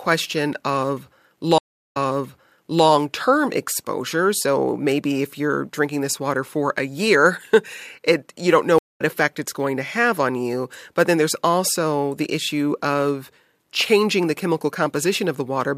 question of long term exposure. So maybe if you're drinking this water for a year, it you don't know effect it's going to have on you. But then there's also the issue of changing the chemical composition of the water